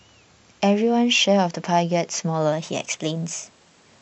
everyone's share of the pie gets smaller he explains